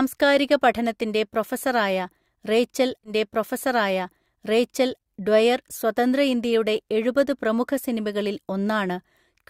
സാംസ്കാരികപഠനത്തിൻ്റെ പ്രൊഫസറായ Rachel Dwyer സ്വതന്ത്ര ഇന്ത്യയുടെ എഴുപത് പ്രമുഖസിനിമകളിൽ ഒന്നാണ്